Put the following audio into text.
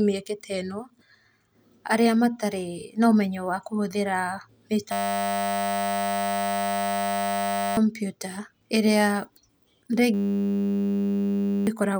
mĩeke ta ĩno, arĩa matarĩ na ũmenyo wa kũhũthĩra mĩtambo kompyuta ĩrĩa rĩngĩ ĩkoragwo